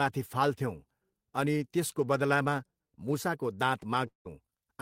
फाल्थ्यौँ अनि त्यसको बदलामा मुसाको दाँत माग्थ्यौँ,